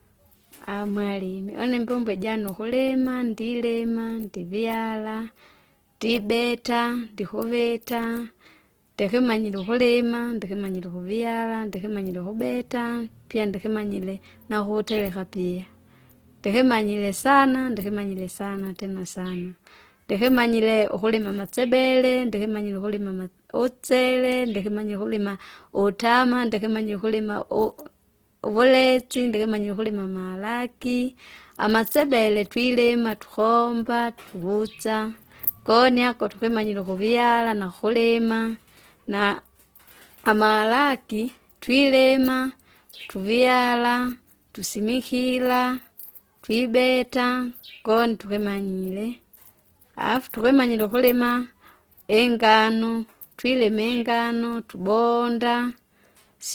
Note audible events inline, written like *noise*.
Amwarimi une imbombo ijanu ukulima ndilima, ndivyala, ndibeta, ndikuvita, ndikimanyire ukulima, ndikimanyire ukuvyala, ndikimanyire ukubita, pia ndikimanyire, nakutereka pia. *noise* Ndikimanyire sana ndikimanyire sana tena sana, *noise* ndikimanyire ukulima amasebele, ndikimanyire ukulima ama- utsele, *noise* ndikimanyire ukuliama, utama, ndikimanyire ukulima ui- uvulezi, ndikimanyire ukulima amalaki, amasebele twilima, tukomba *noise* tutsa, kuni ako tukwimanyire ukuvyala nakulima, *noise* na, *noise* amalaki twilima *noise* tuvyala, tusimikil, tuibeta *noise* koni tukimanyire. Afu tukimanyire ukulima, ingano, twilime ingano, tubonda,